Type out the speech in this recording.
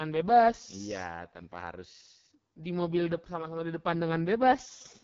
bebas. Iya, tanpa harus di mobil sama-sama di depan dengan bebas.